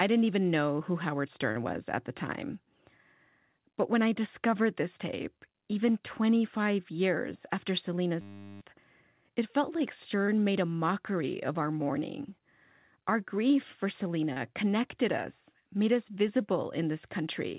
I didn't even know who Howard Stern was at the time. But when I discovered this tape, even 25 years after Selena's it felt like Stern made a mockery of our mourning. Our grief for Selena connected us, made us visible in this country,